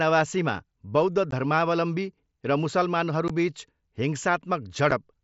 नवासीमा बौद्ध धर्मावलम्बी र मुसलमानहरूबिच हिंसात्मक झडप